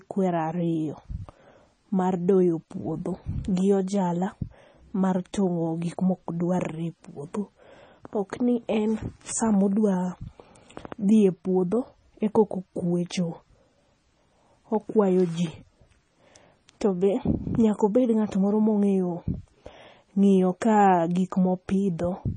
kwer ariyo mar doyo puodho gi ojala mar tong'o gik m ok dware e puodho. Ok ni en saa ma odwa dhi e puodho e koka okwecho, okwayo jji to be nyaka obed ng'at moro ma ongeyo ngiyo ka gik ma opidho